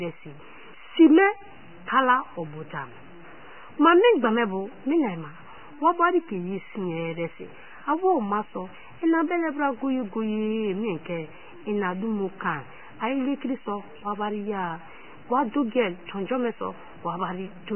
eresi; sime kala obu dam k'ma memgba me bu minai ma wa bara ke ye siai eresi awoma so ena bele bra go-go-ye me ke ina dumo kon; i lekri so wa bai ye-a, wa dokia tonjo me so wa bari